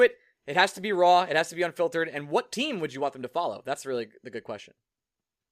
it, it has to be raw, it has to be unfiltered. And what team would you want them to follow? That's really the good question.